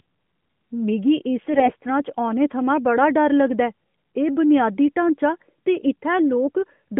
मिगी इस रेस्तरां च औने थमां बड़ा डर लगदा ऐ। एह् बुनियादी ढांचा ते इत्थै लोक